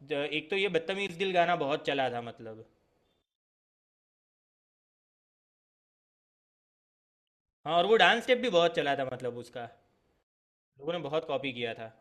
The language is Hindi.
ज- एक तो ये बदतमीज़ दिल गाना बहुत चला था मतलब हाँ और वो डांस स्टेप भी बहुत चला था मतलब उसका लोगों ने बहुत कॉपी किया था